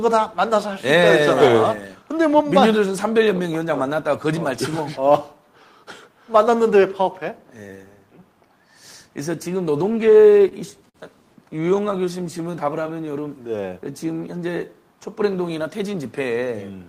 다 만나서 할 수 있다 예, 했잖아 예, 근데 뭐 민주노총 300여 명 위원장 만났다가 거짓말 치고 어. 만났는데 왜 파업해? 예. 그래서 지금 노동계 유영아 교수님 질문 답을 하면 여름 네. 지금 현재 촛불행동이나 퇴진 집회에 음.